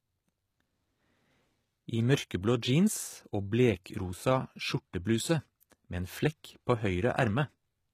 I mørkeblå jeans og blekrosa skjortebluse, med en flekk på høyre erme.